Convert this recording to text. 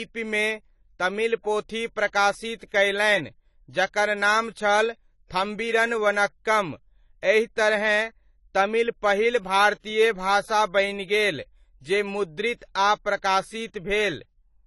लिपिमे तमिल पोथी प्रकाशित कयलनि जकर नाम छल 'थम्बिरन वनक्कम ', एहि तरहेँ तमिल पहिल भारतीय भाषा बनि गेल जे मुद्रित आ प्रकाशित भेल।